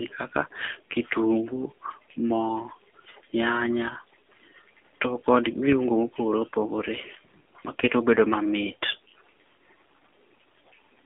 kaka kitungu, moo, nyanya to kod viungo ma opogore opogore ma kete obedo ma mit.